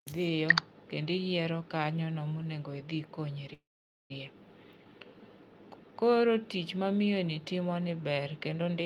.Dhiyo kendo iyiero kanyono monego idhi ikonyrie. Koro tich mamiyoni timoni ber kendo